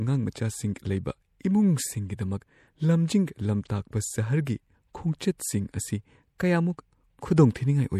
ꯑꯉꯥꯡꯃꯆꯥꯁꯤꯡ ꯂꯩꯕ ꯏꯃꯨꯡꯁꯤꯡꯒꯤꯗꯃꯛ ꯂꯝꯖꯤꯡ-ꯂꯝꯇꯥꯛꯄ ꯁꯍꯔꯒꯤ ꯈꯣꯡꯆꯠꯁꯤꯡ ꯑꯁꯤ ꯀꯌꯥꯃꯨꯛ ꯈꯨꯈꯨꯗꯣꯡꯊꯤꯅꯤꯡꯉꯥꯏ